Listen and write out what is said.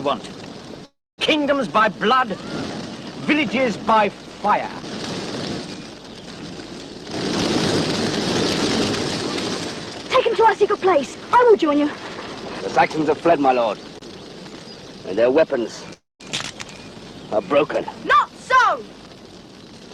want. Kingdoms by blood, villages by fire. Take him to our secret place. I will join you. The Saxons have fled, my lord. And their weapons are broken. Not so!